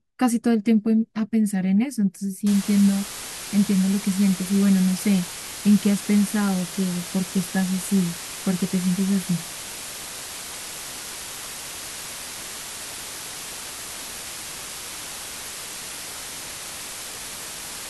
casi todo el tiempo en- a pensar en eso, entonces sí entiendo, entiendo lo que sientes y bueno, no sé, ¿en qué has pensado? ¿Qué, o por qué estás así? ¿Por qué te sientes así?